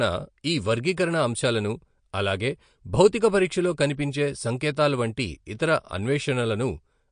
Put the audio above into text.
ఈ వర్గీకరణ అంశాలను, అలాగే భౌతిక పరీక్షలో కనిపించే సంకేతాల వంటి ఇతర అన్వేషణలను